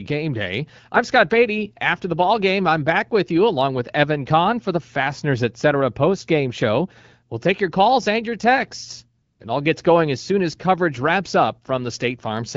Game Day. I'm Scott Beatty. After the ball game, I'm back with you along with Evan Kahn for the Fasteners Etc. post game show. We'll take your calls and your texts. It all gets going as soon as coverage wraps up from the State Farm